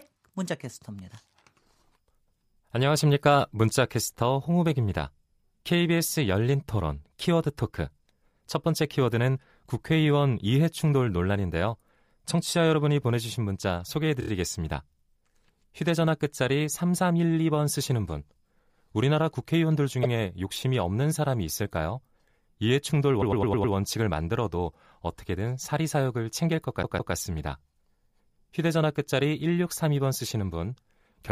문자캐스터입니다. 안녕하십니까. 문자캐스터 홍후백입니다. KBS 열린 토론 키워드 토크. 첫 번째 키워드는 국회의원 이해충돌 논란인데요. 청취자 여러분이 보내주신 문자 소개해드리겠습니다. 휴대전화 끝자리 3312번 쓰시는 분. 우리나라 국회의원들 중에 욕심이 없는 사람이 있을까요? 이해충돌 원칙을 만들어도 어떻게든 사리사욕을 챙길 것 같습니다. 휴대전화 끝자리 1632번 쓰시는 분,